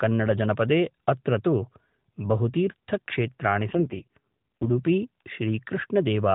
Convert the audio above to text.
दक्षिणकन्नडजनपदे अत्र तु बहुतीर्थक्षेत्राणि सन्ति उडुपी श्रीकृष्णदेवालयः